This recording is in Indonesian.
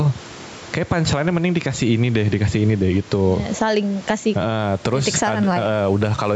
lu kayak punchline mending dikasih ini deh, dikasih ini deh gitu. Ya, saling kasih uh, terus ad, Uh, udah kalau